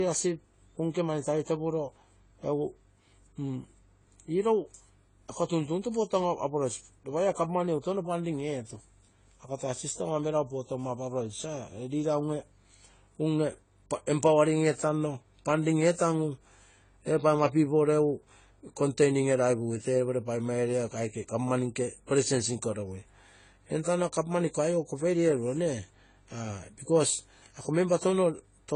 leadership unke taitopuro. irou ako tuntuntu lopa la government eego touno funding eetu. Ako taa system meragu ee leader unge empowering etanno funding etangu ee paigomma pipol egu containing eraipugui tegere paigomma area, government nke government iko fail eruro ako member touno